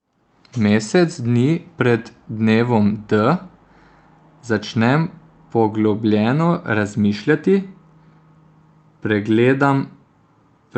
Mesec dni pred dnevom D začnem poglobljeno razmišljati, pregledam